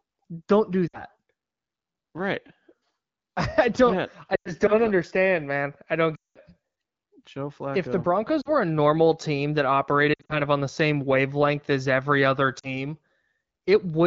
don't do that. Right. I don't, yeah, I just Flacco. don't understand, man. I don't Joe Flacco. If the Broncos were a normal team that operated kind of on the same wavelength as every other team, it wouldn't